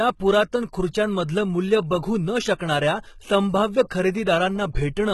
या पुरातन खुर्च्यांमधलं मूल्य बघू न शकणाऱ्या संभाव्य खरेदीदारांना भेटणं